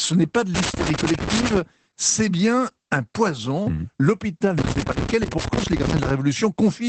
ce n'est pas de l'hystérie collective, c'est bien un poison. Mhm. L'hôpital ne sait pas lequel et pour cause, les gardiens de la Révolution confisquent